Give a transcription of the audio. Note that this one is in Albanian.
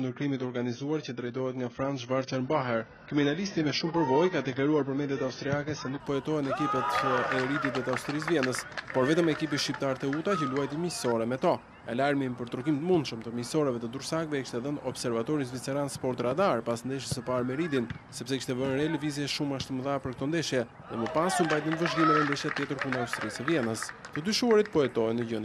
kundër krimit organizuar që drejtohet nga Franz Schwarzer Mbaher. Kriminalisti me shumë përvoj ka deklaruar për medet austriake se nuk pohetohen ekipet eh, e rritit dhe të austrisë vjenës, por vetëm ekipi shqiptar të uta që luajti misore me to. Alarmin për trukim të mundshëm të misoreve të dursakve e kështë edhe në observatorin Zviceran Sport Radar pas ndeshës së parë Meridin, sepse kështë e vërën rejlë shumë ashtë më dha për këto ndeshje dhe më pasu mbajtë në vëzhgjime dhe ndeshët tjetër kunda Austrisë e Vienës. Të dyshuarit po e tojë në